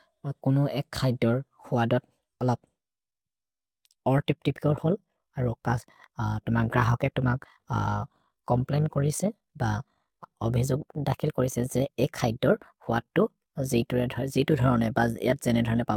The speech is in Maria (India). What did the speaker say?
कोनु एक् खैदुर् हुअदत् अलप्। ओर् त्íप् त्íपिकर् होल्। तुमर् ग्रहके तुमर् कोम्प्लैन् कोरि से। ओबेजो दकिल् कोरि से। एक् खैदुर् हुअद् तो जितु रने। जितु रने। भ जत् जने रने